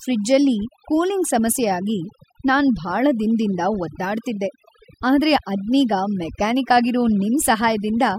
ಫ್ರಿಜ್ಜಲ್ಲಿ ಕೂಲಿಂಗ್‌ ಸಮಸ್ಯೆ ಆಗಿ ನಾನ್‌ ಭಾಳ ದಿನದಿಂದ ಒದ್ದಾಡ್ತಿದ್ದೆ, ಆದ್ರೆ ಅದ್ನೀಗ ಮೆಕಾನಿಕ್ ಆಗಿರೋ ನಿಮ್‌ ಸಹಾಯ್ದಿಂದ